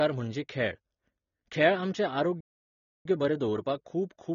म्हणजे खेळ. खेळ आमचें आरोग्य बरें दवरपाक खूब खूब